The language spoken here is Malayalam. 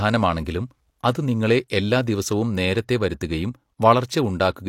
പ്രധാനമാണെങ്കിലും, അത് നിങ്ങളെ എല്ലാ ദിവസവും നേരത്തെ വരുത്തുകയും വളർച്ച ഉണ്ടാക്കുകയും